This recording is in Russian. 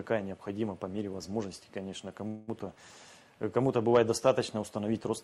какая необходима по мере возможности, конечно, кому-то Кому-то бывает достаточно установить